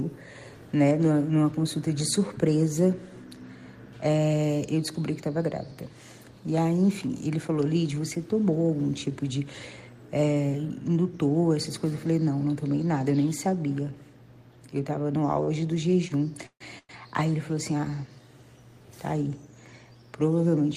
né, numa, numa consulta de surpresa é, eu descobri que estava grávida. E aí, enfim, ele falou, Lid, você tomou algum tipo de é, indutor, essas coisas? Eu falei, não, não tomei nada, eu nem sabia. Eu estava no auge do jejum. Aí ele falou assim, ah, tá aí. Provavelmente